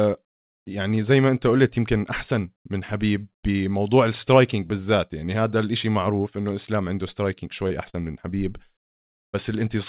يعني زي ما انت قلت يمكن احسن من حبيب بموضوع السترايكينج بالذات يعني هذا الاشي معروف انه اسلام عنده سترايكينج شوي احسن من حبيب بس الانتصار